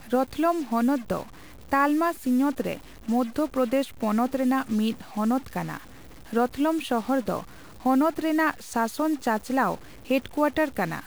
ᱨᱚᱛᱞᱚᱢ ᱦᱚᱱᱚᱛ ᱫᱚ ᱛᱟᱞᱢᱟ ᱥᱤᱧᱚᱛ ᱨᱮ ᱢᱚᱫᱷᱭᱚ ᱯᱨᱚᱫᱮᱥ ᱯᱚᱱᱚᱛ ᱨᱮᱱᱟᱜ ᱢᱤᱫ ᱦᱚᱱᱚᱛ ᱠᱟᱱᱟ ᱾ ᱨᱚᱛᱞᱚᱢ ᱥᱚᱦᱚᱨ ᱫᱚ ᱦᱚᱱᱚᱛ ᱨᱮᱱᱟᱜ ᱥᱟᱥᱚᱱ ᱪᱟᱪᱞᱟᱣ ᱦᱮᱰᱠᱩᱣᱟᱴᱚᱨ ᱠᱟᱱᱟ ᱾